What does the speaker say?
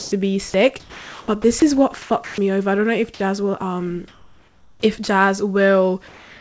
to be sick. But this is what fucks me over. I don't know if Jazz will um if Jazz will